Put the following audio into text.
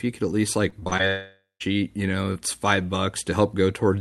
you could at least like buy a sheet you know it's five bucks to help go towards